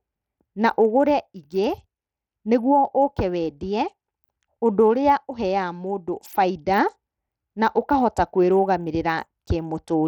na ũgũre ingĩ, nĩguo ũke wendie ũndũ ũrĩa ũheyaga mũndũ baida na ũkahota kwĩrũgamĩrĩra kĩmũtũrĩre.